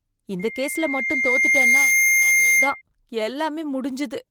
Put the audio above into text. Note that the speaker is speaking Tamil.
இந்த கேஸ்ல மட்டும் தோத்துட்டேன்னா, அவ்வளவுதான், எல்லாமே முடிஞ்சுது.